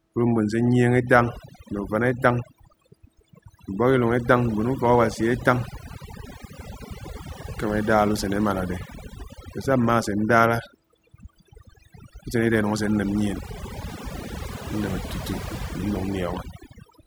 afúló mbon sìnyiénge èfañg mmé ufán etáng, mbọk ilúng ètang, mbón ùfókAwasi ètáng ekámá edãlã usén emáná adẽ. Saá mmã séndãlã úsén idé ànúng àsé áném nyìén, àném tútú ami núng nliongo.